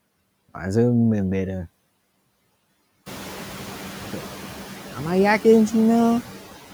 hɨna nggilə mgbirən to amma yakenjinə